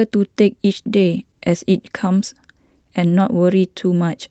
to take each day as it comes and not worry too much